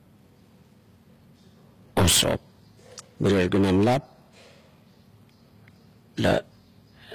O sop, mirie ganam lop, la